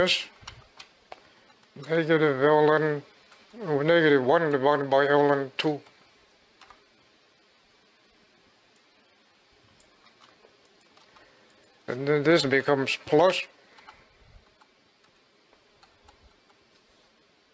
negative ln, negative 1 divided by ln 2. And then this becomes plus.